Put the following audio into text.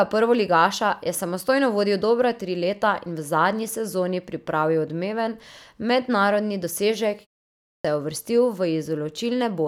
prvoligaša je samostojno vodil dobra tri leta in v zadnji sezoni pripravil odmeven mednarodni dosežek, je uvrstil v izločilne